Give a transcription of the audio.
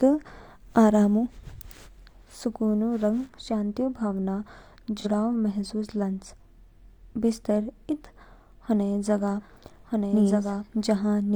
ग आराम, सुकून रंग शांतिऊ भावनास जुड़ाव महसूस लान्च। बिस्तर इद होने जगह निज जहाँ